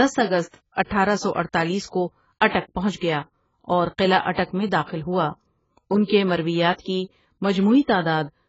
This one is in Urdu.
دس اگست اٹھارہ سو اڈتالیس کو اٹک پہنچ گیا اور قلعہ اٹک میں داخل ہوا ان کے مرویات کی مجموعی تعداد